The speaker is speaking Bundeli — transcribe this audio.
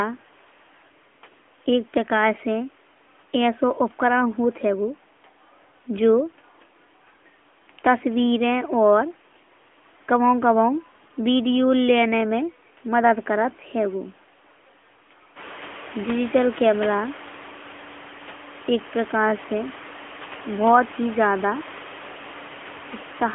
एक प्रकार से ऐसो उपकरण होत हैंगो। जो तसवीरें और कब्हउ कब्हउ वीडियो लेने में मदद करत हैंगो। डिजिटल कैमरा एक प्रकार से बहुत ही ज्यादा सहायक होत हैंगो।